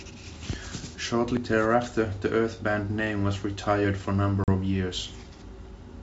Shortly thereafter, the Earth Band name was retired for a number of years.